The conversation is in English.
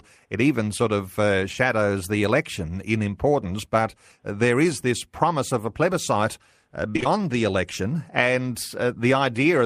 it even sort of uh, shadows the election in importance. But there is this promise of a plebiscite. Uh, beyond the election. And uh, the idea of